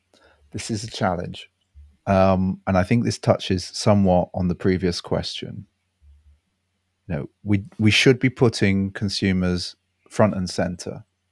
This is a challenge. Um, and I think this touches somewhat on the previous question you know, we we should be putting consumers front and center.